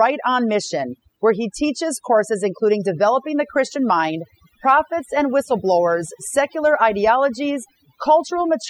Right on Mission, where he teaches courses including Developing the Christian Mind, Prophets and Whistleblowers, Secular Ideologies, Cultural